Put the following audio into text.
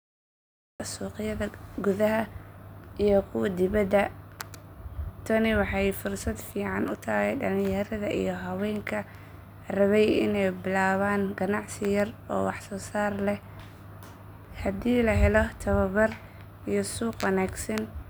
suqyada guudaha ama kuwa diwada tani waxey fursad ficaan tahay dalinyarada iyo xaawenka rawe iney bilawan ganacsi oo wax so saar leh hadi lahelo dawabar iyo suq wanaagsan